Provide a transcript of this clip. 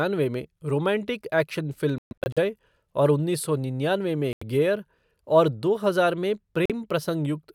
छियानवे में romantic action film Ajay और उन्नीस सौ निन्यानवे में गेयर और दो हज़ार में प्रेमप्रसंग युक्त